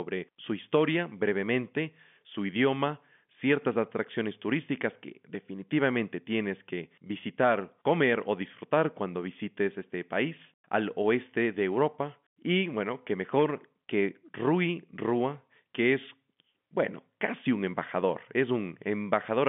sobre su historia brevemente, su idioma, ciertas atracciones turísticas que definitivamente tienes que visitar, comer o disfrutar cuando visites este país al oeste de Europa. Y bueno, que mejor que Rui Rua, que es, bueno, casi un embajador, es un embajador